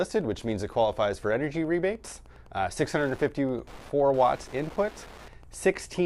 listed, which means it qualifies for energy rebates. Uh, 654 watts input,